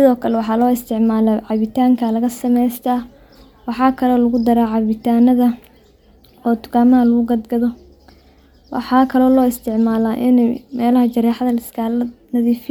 sidhokale waxa loisticmaa cabitanka lagasamesta, waxakale lagudara cabitanadha oo dukamaxa lagugadgadho, waxakale oo loisticmala ini melaxa jarexadha liskalanadhifiyo.